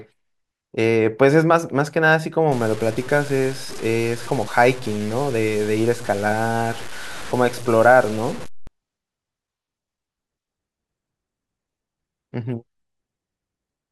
eh, pues es más, más que nada así como me lo platicas, es, es como hiking, ¿no? De, de ir a escalar, como a explorar, ¿no? Ujú,